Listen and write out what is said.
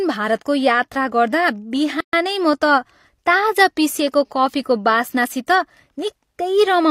भारतको यात्रा गर्दा बिहानै म त ताजा पिसिएको कफीको बास्नासित निक्कै